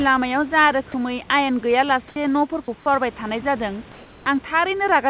लामायाव जा रोखोमै आयेन गैयालासे न'फोरखौ फुवारबाय थानाय जादों, आं थारैनो रागा